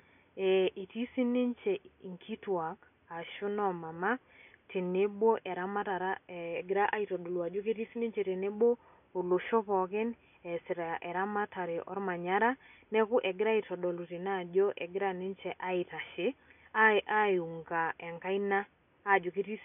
eeh, etii siininche inkituak ashu noo mama tenebo eramatara egira aitodolu ajo keti sininche tenebo olosho easita eramatare ormanyara, neeku egira aitodolu tene ajo egira ninche aitashe ai aiung'a enkaina ajo ketii